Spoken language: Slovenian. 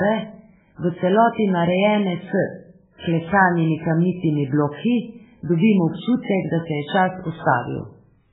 v celoti narejene s klesanimi kamnitimi bloki, dobimo občutek, da se je čas ustavil.